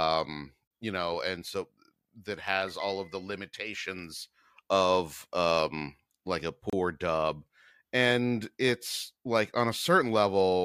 um, you know, and so that has all of the limitations of um, like a poor dub, and it's like on a certain level,